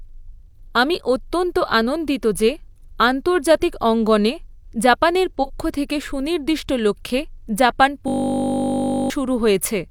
আমি অত্যন্ত আন্দন্দিত যে আন্তর্জাতিক অঙ্গনে জাপানের পক্ষ থেকে সুনির্দিষ্ট লক্ষ্যে জাপান শুরু হয়েছে।